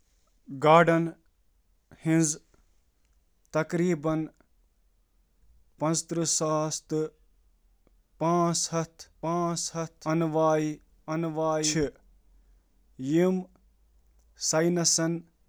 گاڈن ہنٛز تقریباً پانٛژترٕہ ساس، پانٛژھ ہتھ, بیان شدٕ